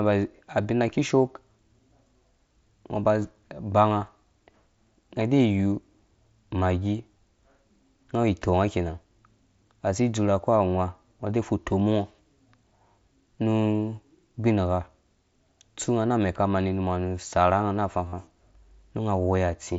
ba abina kishoo ngɔ ba banga nga de yiu magi wato itonga kenan asi dzurha ko awã ngɔ e fu tɔmungɔ nu ubin gha tsu ngana amɛ ka mani nu manu sarha nga na afafã nunga ghoi atsi.